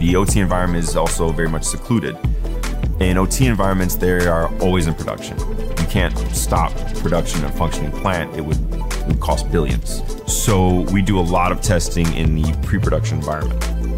The OT environment is also very much secluded. In OT environments, they are always in production. You can't stop production of functioning plant. It would, it would cost billions. So we do a lot of testing in the pre-production environment.